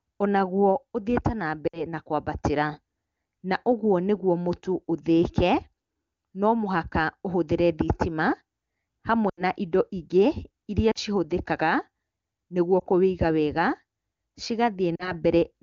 o naguo ũthiĩte na mbere na kwambatĩra. Na ũguo nĩguo mũtu ũthĩĩke, no mũhaka ũhũthĩre thitima hamwe na indo ingĩ iria cihũthĩkaga, nĩguo kũũiga wega, cigathiĩ mbere